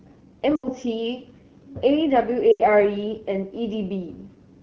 M T A W A R E and E D B